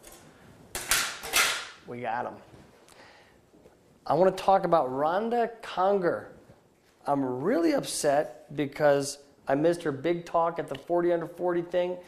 We got them. I want to talk about Ronda Conger. I'm really upset because I missed her big talk at the 40 under 40 thing.